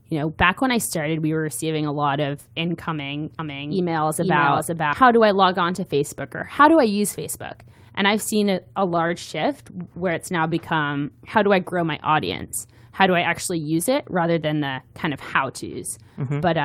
You know, back when I started, we were receiving a lot of incoming emails about how do I log on to Facebook or how do I use Facebook? And I've seen a, a large shift where it's now become how do I grow my audience? How do I actually use it rather than the kind of how to's? Mm-hmm. But